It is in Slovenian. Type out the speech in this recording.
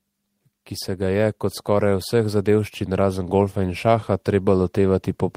Ki se ga je, kot skoraj vseh zadevščin, razen golfa in šaha, treba lotevati po